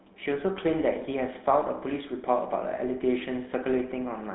she also claimed that he has filed a police report about the allegations circulating online